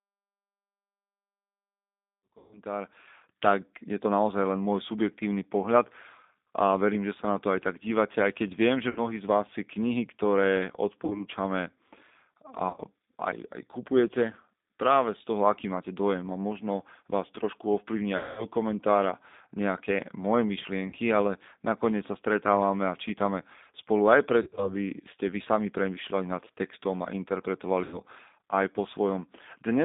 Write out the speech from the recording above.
keď čítam knihy a mám k ním svoj komentár, tak je to naozaj len môj subjektívny pohľad a verím, že sa na to aj tak dívate, aj keď viem, že mnohí z vás si knihy, ktoré odporúčame, aj, aj kupujete práve z toho, aký máte dojem a možno vás trošku ovplyvní aj komentár a nejaké moje myšlienky, ale nakoniec sa stretávame a čítame spolu aj preto, aby ste vy sami premyšľali nad textom a interpretovali ho aj po svojom. Dnes